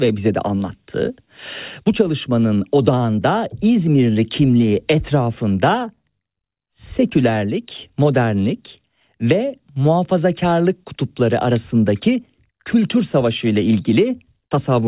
ve bize de anlattı. Bu çalışmanın odağında İzmirli kimliği etrafında sekülerlik, modernlik ve muhafazakarlık kutupları arasındaki kültür savaşı ile ilgili tasavvurlar